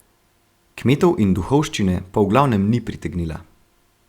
Kmetov in duhovščine pa v glavnem ni pritegnila.